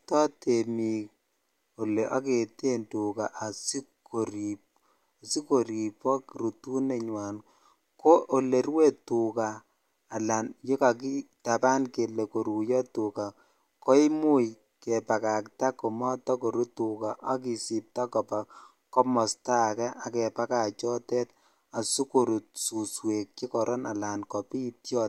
temik oleoketen tukaa asikorib sikoribok rutunenywan ko olee rwee tukaa alaan olekakitaban kelee koruyo tukaa ko imuch kebakakta komotokruu tukaa ak kisipto kobaa komosto akee ak kebakach yotet asikorut suswek chekoron alaan kobiit